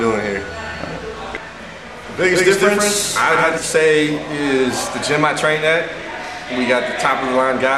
doing here. The biggest difference, I'd have to say, is the gym I trained at. We got the top of the line guys,